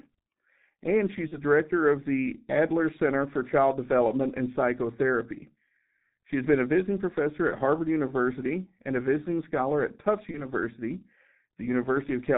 And she's director of the Adler Center for Child Development and Psychotherapy. She has been a visiting professor at Harvard University and a visiting scholar at Tufts University, the University of